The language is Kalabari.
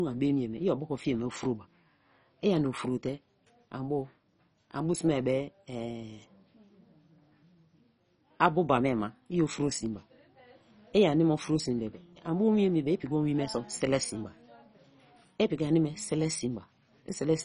an bio emi-ye me, i oboko fie me ofuro ba, i ani ofuro te an bu, an bu sme-be a buba me ba, i ofuro si-ba i ani me ofuro sin be be, a bio owin emi bebe i piki owin me se̍te sin ba, i piki a ne me sele sin ba, i se heet